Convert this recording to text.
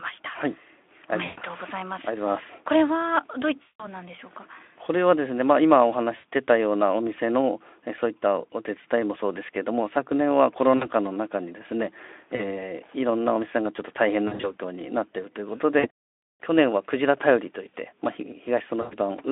ました。はいおめとうございます。これはどういったなんでしょうか。これはですね、まあ、今お話してたようなお店のそういったお手伝いもそうですけれども昨年はコロ禍の中にですね、えー、いろんなお店さんがちょっと大変な状況になっているということで去年はクジラ頼りといって、まあ、東その版ウ